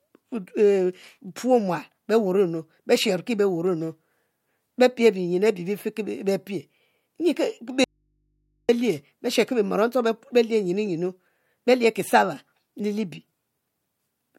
puo mual be wuor nu be shebri be wuruo nu, be pie benying abe befi ki bepie, nyun belie beshebki be muoro nctong be beshe ki yinu yinu, belie kisaba le